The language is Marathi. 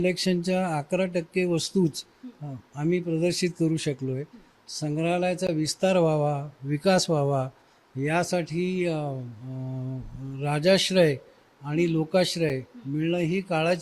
कलेक्शनच्या अकरा टक्के वस्तूच आम्ही प्रदर्शित करू शकलो आहे संग्रहालयाचा विस्तार व्हावा विकास व्हावा यासाठी राजाश्रय आणि लोकाश्रय मिळणं ही काळाची